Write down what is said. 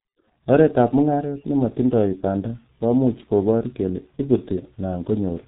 Oretab mung'aret nemotindoi baita, komuch kobor kele ibuti anan konyor